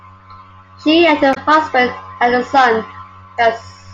She and her husband had a son, who has since